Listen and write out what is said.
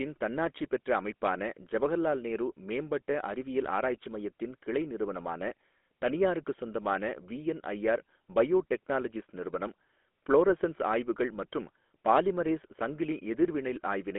தன்னாட்சி பெற்ற அமைப்பான ஜவஹர்லால் நேரு மேம்பட்ட அறிவியல் ஆராய்ச்சி மையத்தின் கிளை நிறுவனமான தனியாருக்கு சொந்தமான விஎன்ஐஆர் பயோடெக்னாலஜிஸ் நிறுவனம், ப்ளோரோசன்ஸ் ஆய்வுகள் மற்றும் பாலிமரேஸ் சங்கிலி எதிர்வினைள் ஆய்வினை